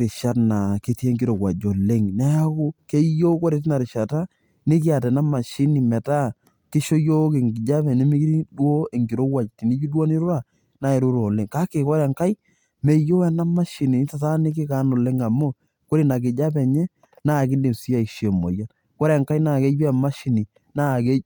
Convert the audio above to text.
irishat naatii enkirowuaj oleng neeku keyieu ore teina rishata nikiata ena mashini metaa keisho yiook enkijape nemikining enkirowuaj teniyieu duoo nirura naa irura oleng' ore enkae meyieu ena mashini netaana oleng' amu ore ina kijape enye naa kin'dim sii aishoo emoyian ore enkae naa kejuti emashini